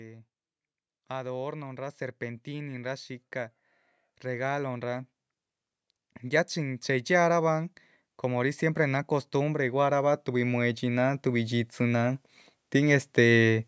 adornonraa, cerpentininraa, shíca regalogonraa, ya chin chéhe. dxiáharaban, como ríh siempre náha costumbre guáhrabah tuhbi muedxínan tuhbi dxídzinnan tin este